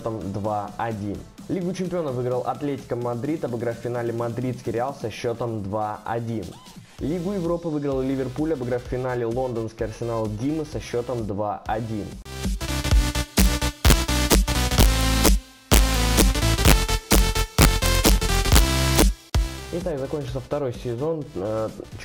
2-1. Лигу чемпионов выиграл Атлетико Мадрид, обыграв в финале Мадридский Реал со счетом 2-1. Лигу Европы выиграл Ливерпуль, обыграв в финале лондонский арсенал Димы со счетом 2-1. Итак, закончился второй сезон. Э,